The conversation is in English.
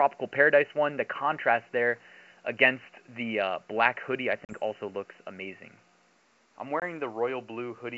Tropical Paradise one, the contrast there against the uh, black hoodie, I think also looks amazing. I'm wearing the royal blue hoodie